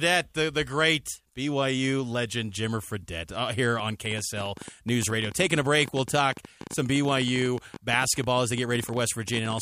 Fredette, the, the great BYU legend Jimmer Fredette uh, here on KSL News Radio. Taking a break, we'll talk some BYU basketball as they get ready for West Virginia and